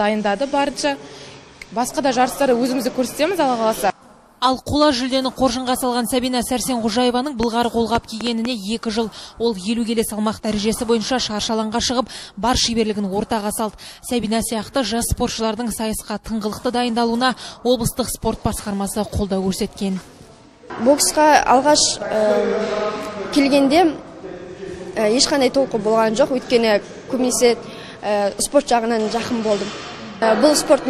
дайындады барынша басқа да жарыстарда өзімізді көрсетеміз алла қаласа ал қола жүлдені қоржынға салған сәбина сәрсенқожаеваның бұлғары қолғап кигеніне екі жыл ол елу келі салмақ дәрежесі бойынша шаршаланға шығып бар шеберлігін ортаға салды сәбина сияқты жас спортшылардың сайысқа тыңғылықты дайындалуына облыстық спорт басқармасы қолда көрсеткен боксқа алғаш э, келгенде э, ешқандай толқу болған жоқ өйткені көбінесе э, спорт жағынан жақын болдым Э, бұл спорт